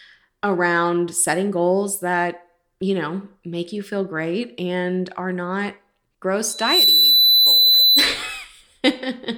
around setting goals that, you know, make you feel great and are not gross diety goals.